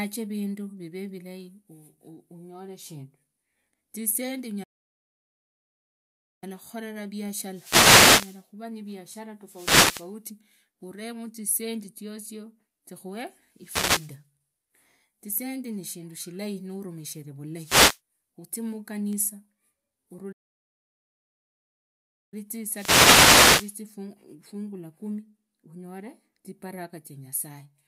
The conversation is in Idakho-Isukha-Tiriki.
vindu vivee vilai unyole shindu zisendi nyala khukhorera viashala nyarakharaa naviashara tafauti tafauti urekhu zisendi ziozio zikhawee faida zisendi nishindu shidai nurumishire vulai uzi muyanisa ururize isandaria uruzie fungu lakumi unore zipararia zia nyasaye